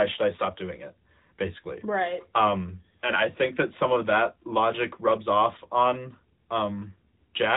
should i stop doing it basically right um and i think that some of that logic rubs off on um jack